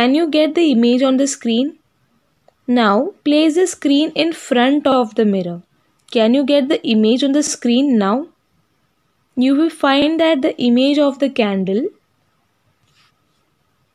Can you get the image on the screen? Now place the screen in front of the mirror. Can you get the image on the screen now? You will find that the image of the candle